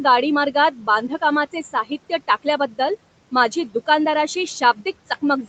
गाडीमार्गात बांधकामाचे साहित्य टाकल्याबद्दल माझी दुकानदाराशी शाब्दिक चकमक